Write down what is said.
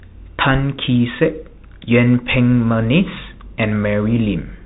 Tan Kee Sek Yuen Peng Mcneice and Mary Lim